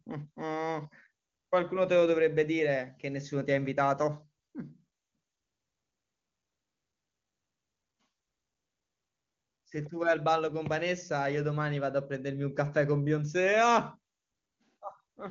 Qualcuno te lo dovrebbe dire che nessuno ti ha invitato. Se tu vai al ballo con Vanessa, io domani vado a prendermi un caffè con Beyoncé. Ah!